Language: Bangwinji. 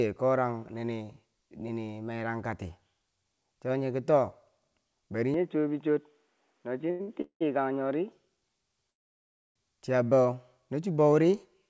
ko rang nini merangkati cho nyekito bari nyo chobi chwor no chin tikan nyo ri chia bou, no chi bouri